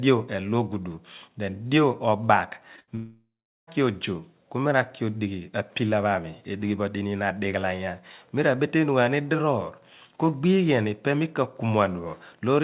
adio elo ogudu dio obaak raki ojo kumi raki elo apillar pho ami epe edighi bo niniin, adighala yaa odighi pho ami mira beetenughani diroor kobighian ipe mi ka kumuan bo loor esi di